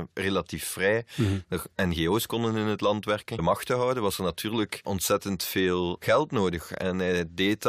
relatief vrij. Mhm. de NGO's konden in het land werken. macht te houden, was er natuurlijk ontzettend veel geld nodig. En hij deed